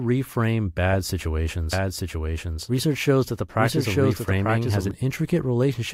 reframe bad situations. Research shows that the practice of reframing has an intricate relationship